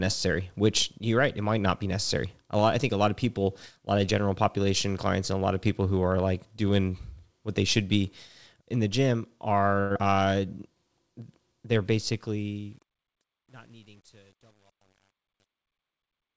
necessary which you're right it might not be necessary a lot. I think a lot of people, a lot of general population clients, and a lot of people who are like doing what they should be in the gym are uh, they're basically not needing to double up on that because one will get you sore